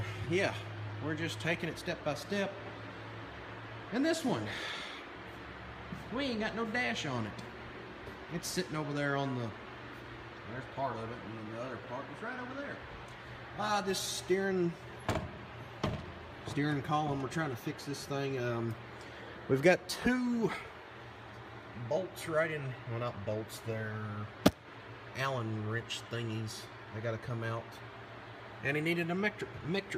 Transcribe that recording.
yeah we're just taking it step by step. And this one, we ain't got no dash on it. It's sitting over there on the, there's part of it, and then the other part was right over there. Ah, uh, this steering, steering column, we're trying to fix this thing. Um, we've got two bolts right in, well not bolts, they're Allen wrench thingies. They gotta come out and he needed a metric metric